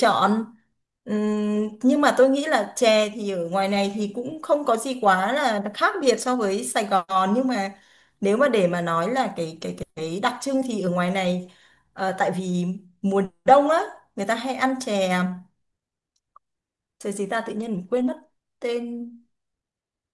chọn Ừm, nhưng mà tôi nghĩ là chè thì ở ngoài này thì cũng không có gì quá là khác biệt so với Sài Gòn nhưng mà nếu mà để mà nói là cái cái cái đặc trưng thì ở ngoài này ờ, tại vì mùa đông á người ta hay ăn chè chè gì ta tự nhiên mình quên mất tên